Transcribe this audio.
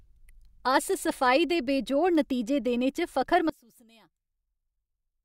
अस सफाई दे बेजोड़ नतीजे देने च फखर मसूसने आं ।